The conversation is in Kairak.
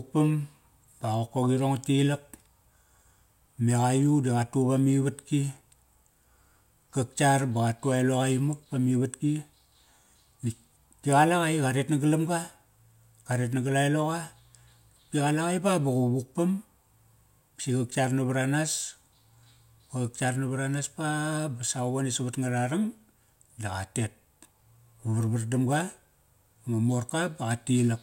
vukpam ba a qokoqirong nga tilak. me qaiyu di qatu va mivatki. Qak yar ba qa tu a eloqa imak pa mivatki. Nitk ki qale qa i, qa ret nagalamga. Ka ret nagal a eloqa. Ki qale qa i ba, ba qa vukpam. Si qak yar navara nas. Ba qak yar navara nas paqa ba savavone savat ngara rang, da qa tet varvar dam ga, ma morka ba qa tilak.